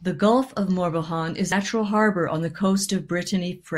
The Gulf of Morbihan is natural harbour on the coast of Brittany,